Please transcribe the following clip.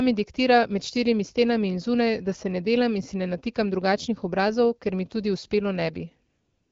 mi diktira, med štirimi stenami in zunaj, da se ne delam in si ne natikam drugačnih obrazov, ker mi tudi uspelo ne bi.